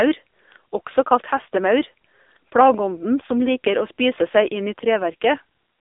også kalt hestemaur, plageånden som liker å spise seg inn i treverket?